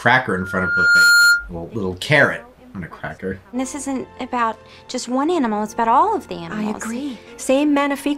cracker in front of her face, a little, little carrot. I'm a cracker. this isn't about just one animal, it's about all of the animals. I agree. C'est Magnifique